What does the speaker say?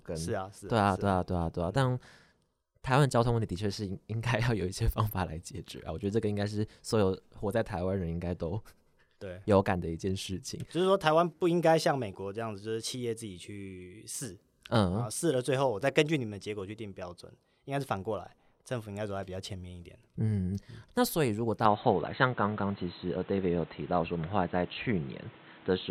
跟是啊，是，对啊，对啊，对啊，对啊。但台湾交通问题的确是应应该要有一些方法来解决啊！我觉得这个应该是所有活在台湾人应该都对有感的一件事情。就是说，台湾不应该像美国这样子，就是企业自己去试，嗯，试了最后我再根据你们的结果去定标准，应该是反过来，政府应该走在比较前面一点嗯，那所以如果到后来，像刚刚其实呃 David 有提到说，我们后来在去年的时